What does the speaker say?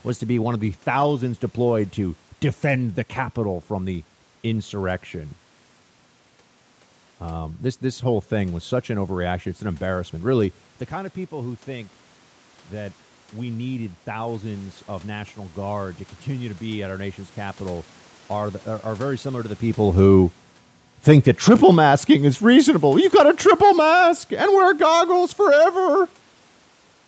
was to be one of the thousands deployed to defend the capital from the insurrection. Um, this this whole thing was such an overreaction. It's an embarrassment, really. The kind of people who think that we needed thousands of National Guard to continue to be at our nation's capital are, the, are, very similar to the people who think that triple masking is reasonable. You have got to triple mask and wear goggles forever.